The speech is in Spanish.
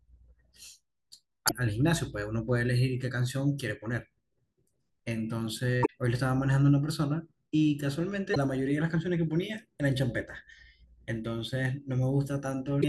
al gimnasio, pues uno puede elegir qué canción quiere poner. Entonces, hoy lo estaba manejando una persona y casualmente la mayoría de las canciones que ponía eran champetas. Entonces, no me gusta tanto género